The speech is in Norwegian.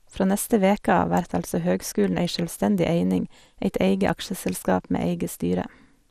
Frå neste veke av vert altså høgskulen ei sjølvstendig eining, eit eige aksjeselskap med eige styre.